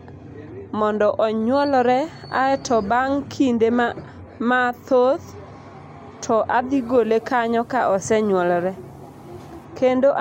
mondo onyuolre aeto bang' kinde mathoth to adhigole kanyo ka osenyuolore. Kendo